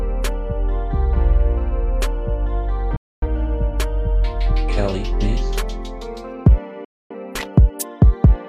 Kelly.